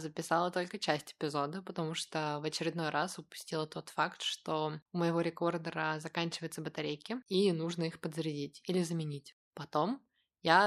записала только часть эпизода, потому что в очередной раз упустила тот факт, что у моего рекордера заканчиваются батарейки, и нужно их подзарядить или заменить. Потом я